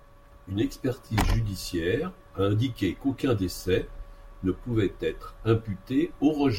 Une expertise judiciaire a indiqué qu'aucun décès ne pouvait être imputé aux rejets.